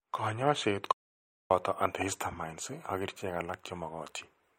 Kaany'ayseet koboton antihistamines ak kerchel alak, che makatin.